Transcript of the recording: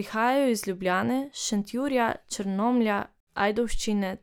Prihajajo iz Ljubljane, Šentjurja, Črnomlja, Ajdovščine,